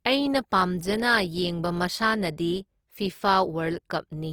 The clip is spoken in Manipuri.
ꯑꯩꯅ ꯄꯥꯝꯖꯅ ꯌꯦꯡꯕ ꯃꯁꯥꯟꯅꯗꯤ ꯐꯤꯐꯥ ꯋꯥꯔꯜ ꯀꯞꯅꯤ꯫